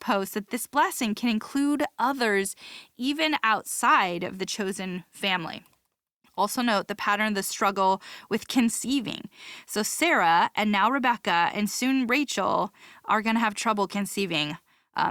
that this blessing can include others even outside of the chosen family. Also, note the pattern of the struggle with conceiving. So, Sarah and now Rebecca and soon Rachel are going to have trouble conceiving. Um,